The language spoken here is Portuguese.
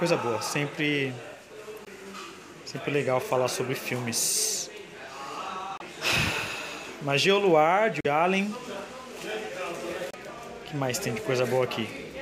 coisa boa, sempre sempre legal falar sobre filmes. Magia ao Luar, de Allen. O que mais tem de coisa boa aqui?